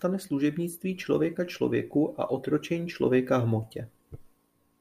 služebnictví člověka člověku a otročení člověka hmotě.